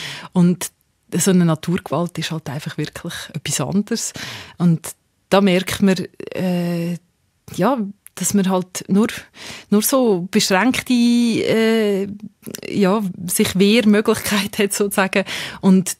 Und so eine Naturgewalt ist halt einfach wirklich etwas anderes. Und da merkt man, äh, ja, dass man halt nur, nur so beschränkte äh, ja, sich Wehrmöglichkeit hat sozusagen und